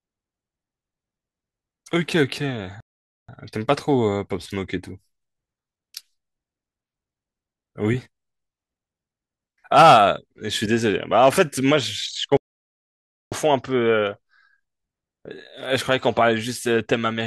Ok, ok. T'aimes pas trop euh, Pop Smoke et tout. Oui. Ah, je suis désolé. Bah, en fait, moi, je, je confonds un peu. euh, euh, je croyais qu'on parlait juste euh, thème